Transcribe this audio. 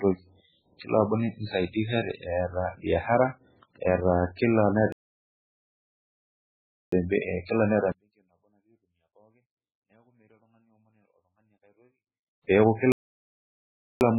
entoki kilamutu nisaidika etaa biashara, kila neeta ebenki nagira aitumiya pooki, neeku metii oltungani omon olikae